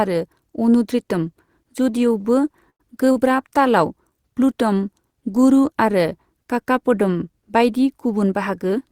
आरो अनुधृतम, जदिउबो गोब्राब तालआव प्लूटम, गुरु आरो काकापदम बायदि गुबुन बाहागो